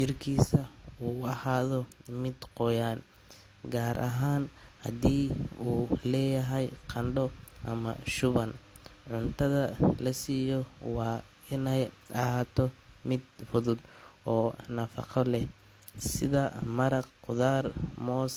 jirkiisa u ahaado mid qoyan, gaar ahaan haddii uu leeyahay qandho ama shuban. Cuntada la siiyo waa inay ahaato mid fudud oo nafaqo leh sida maraq khudaar, moos